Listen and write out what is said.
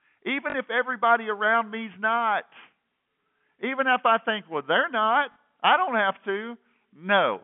Even if everybody around me's not. Even if I think, well, they're not, I don't have to. No,